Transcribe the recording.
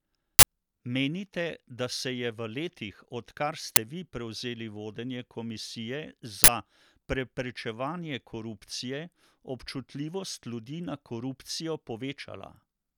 Menite, da se je v letih, odkar ste vi prevzeli vodenje komisije za preprečevanje korupcije, občutljivost ljudi na korupcijo povečala?